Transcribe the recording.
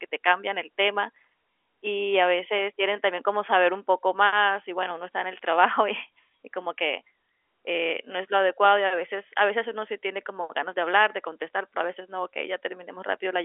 que te cambian el tema y a veces quieren también como saber un poco más y bueno, uno está en el trabajo y, y como que eh, no es lo adecuado y a veces, a veces uno sí tiene como ganas de hablar, de contestar, pero a veces no, ok, ya terminemos rápido la